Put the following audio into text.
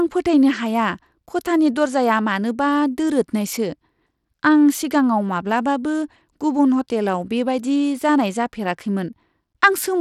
फोथायनो हाया खथानि दर्जाया मानोबा दोरोदनायसो! आं सिगाङाव माब्लाबाबो गुबुन हटेलाव बेबायदि जानाय मोनफेराखैमोन। आं सोमो